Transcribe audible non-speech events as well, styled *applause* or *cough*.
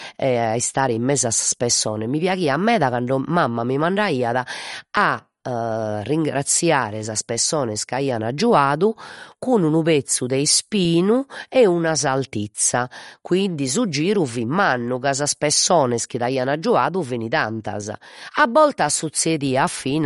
*hesitation* a istare in mesu a sas pessonas, mi piaghiat meda cando mamma mi mandaiat a rengrassiare sas pessonas c'aian aggiuadu cun d'unu pezzu de ispinu e una sartizza, quindi su giru fit mannu ca sas pessonas chi t'aian aggiuadu fin tantas, a bortas suzzediat fina